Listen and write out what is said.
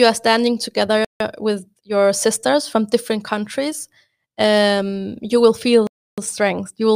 you are standing together with your sisters from different countries, um, you will feel strength. You will